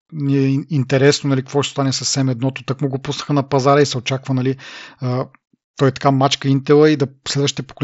ни е интересно нали, какво ще стане с см едното, тък му го пуснаха на пазара и се очаква нали, той така мачка Интела и да следващите поколения